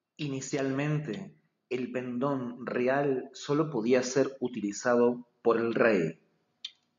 Inicialmente, el pendón real solo podía ser utilizado por el rey.